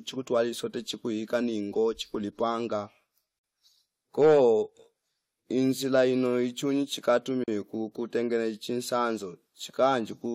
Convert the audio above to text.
chiku twalisote chiku yeika ningo chikulipanga koo inzi laino chiunchi chikatumio kuku tengele ichi sanzo chika njiku